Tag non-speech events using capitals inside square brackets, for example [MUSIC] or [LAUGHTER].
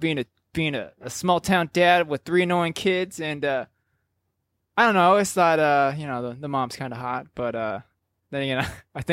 being a being a, a small town dad with three annoying kids, and uh, I don't know. I always thought, uh, you know, the, the mom's kind of hot, but uh, then again, [LAUGHS] I, think